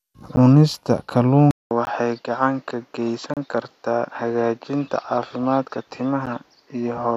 Cunista kalluunka waxay gacan ka geysan kartaa hagaajinta caafimaadka timaha iyo ka